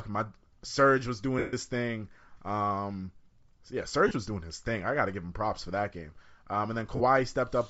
my Serge was doing his thing. Um, so yeah, Serge was doing his thing. I gotta give him props for that game. Um, and then Kawhi stepped up